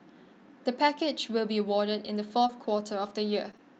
the package will be awarded in the fourth quarter of the year